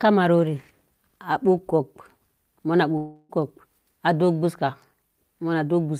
marore a banke konkə muna bunkə konkə, a dokwiz ka. Muna dokwika